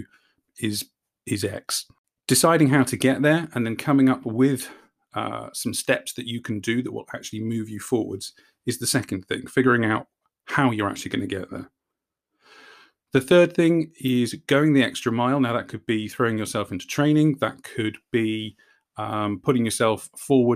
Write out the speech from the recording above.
is is X. Deciding how to get there and then coming up with uh, some steps that you can do that will actually move you forwards is the second thing. Figuring out how you're actually going to get there. The third thing is going the extra mile. Now, that could be throwing yourself into training, that could be um, putting yourself forward